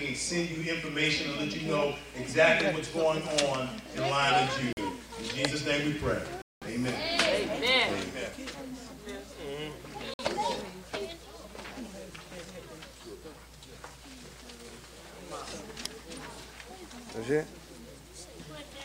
can send you information and let you know exactly what's going on in Lion of Judah. In Jesus' name we pray. Amen. Amen. Amen. Amen. That's it?